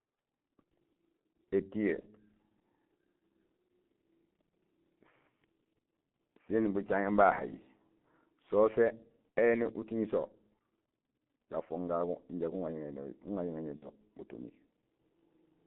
étiyee, sén bucaŋéén bahay so usé éni uting so gafooŋ gagu inja guŋaño butumi.